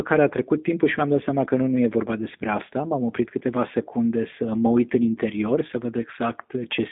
care a trecut timpul și mi-am dat seama că nu, nu e vorba despre asta. M-am oprit câteva secunde să mă uit în interior, să văd exact ce